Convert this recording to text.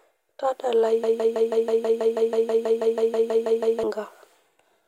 tadalayu benga